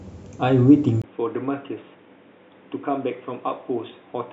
I am waiting for the Damarcus to come back from Outpost Hotel